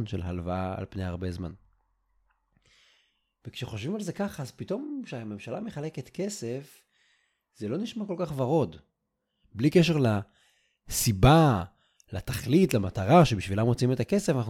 של הלוואה על פני הרבה זמן. וכשחושבים על זה ככה, אז פתאום כשהממשלה מחלקת כסף, זה לא נשמע כל כך ורוד. בלי קשר לסיבה, לתכלית, למטרה שבשבילה מוצאים את הכסף, אנחנו